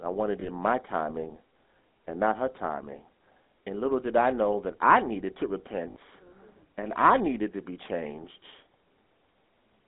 I wanted my timing and not her timing. And little did I know that I needed to repent and I needed to be changed.